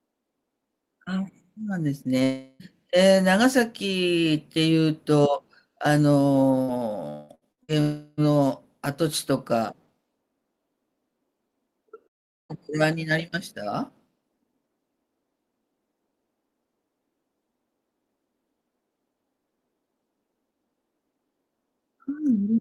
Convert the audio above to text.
ああ、そうなんですね。えー、長崎っていうと、あのー原の跡地とか、ご覧になりましたうんうんうん